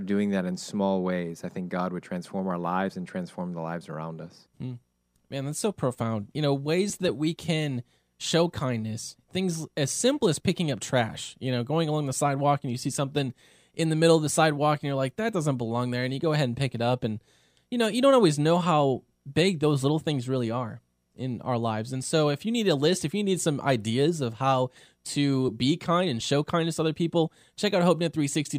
doing that in small ways, I think God would transform our lives and transform the lives around us. Mm. Man, that's so profound. You know, ways that we can show kindness, things as simple as picking up trash, you know, going along the sidewalk and you see something in the middle of the sidewalk and you're like, that doesn't belong there. And you go ahead and pick it up. And, you know, you don't always know how big those little things really are in our lives. And so, if you need a list, if you need some ideas of how to be kind and show kindness to other people, check out HopeNet360.com.